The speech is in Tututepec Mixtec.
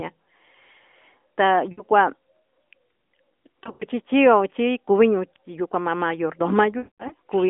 tayuu kuá kuchino chiño'o kuño kuchiño ma'a ma mayordoma yuu kua kuima'a